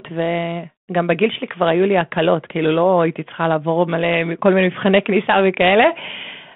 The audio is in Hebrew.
וגם בגיל שלי כבר היו לי הקלות, כאילו לא הייתי צריכה לעבור מלא, כל מיני מבחני כניסה וכאלה.